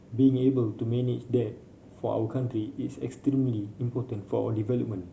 being able to manage there for our country is extremely important for our development